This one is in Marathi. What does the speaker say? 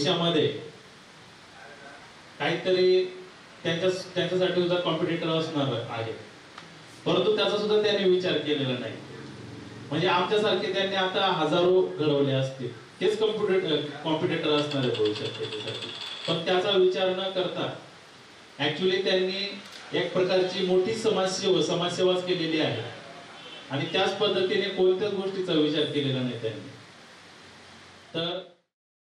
भविष्यामध्ये काहीतरी त्यांच्या त्यांच्यासाठी सुद्धा कॉम्पिटिटर असणार आहे परंतु त्याचा सुद्धा त्यांनी विचार केलेला नाही म्हणजे आमच्यासारखे त्यांनी आता हजारो घडवले असतील तेच कॉम्प्युटर कॉम्पिटेटर असणारे भविष्यात त्याच्यासाठी पण त्याचा विचार न करता ऍक्च्युली त्यांनी एक प्रकारची मोठी समाजसेवा समाजसेवाच केलेली आहे आणि त्याच पद्धतीने कोणत्याच गोष्टीचा विचार केलेला नाही त्यांनी तर